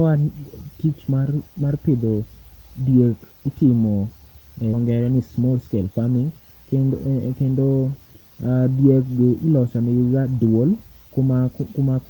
wa tich mar pidho diek itimo e ngere ni small scale farming, kendo diek gi iloso ne gi ga duol